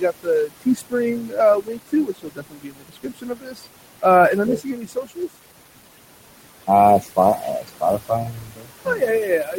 got the Teespring uh, link too, which will definitely be in the description of this. Uh, am I missing any socials? Uh, Spot, uh, Spotify, I guess. Oh yeah, um, yeah, yeah. You're,